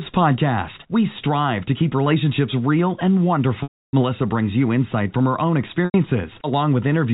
Podcast. We strive to keep relationships real and wonderful. Melissa brings you insight from her own experiences, along with interviews